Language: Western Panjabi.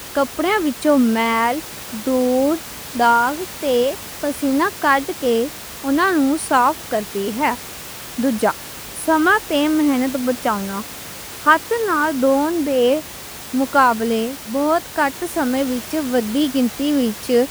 کپڑیاں وچوں میل، دھوڑی، داغ تے پسینہ کڈ کے اونہاں نوں صاف کردی اے۔ سماں تے محنت بچاؤنا، ہتھیں نال دھون دے مقابلے، بہت کٹ سمیں وچ وڈی گنتی وچ